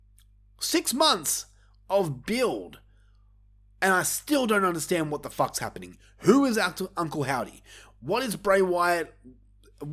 Six months of build. And I still don't understand what the fuck's happening. Who is Uncle Howdy? What is Bray Wyatt? What